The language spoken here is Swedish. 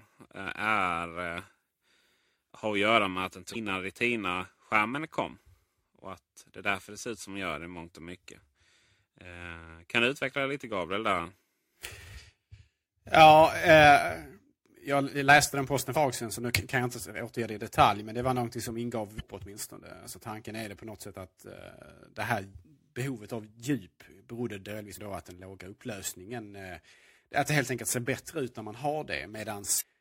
eh, är, eh, har att göra med att den togs innan Retina-skärmen kom. Och att det är därför det ser ut som det gör i mångt och mycket. Eh, kan du utveckla lite Gabriel? Där? Ja, eh, jag läste den posten tag sedan så nu kan jag inte återge det i detalj. Men det var någonting som ingav åtminstone. Så tanken är det på något sätt att eh, det här behovet av djup berodde delvis då att den låga upplösningen, eh, att det helt enkelt ser bättre ut när man har det. Medan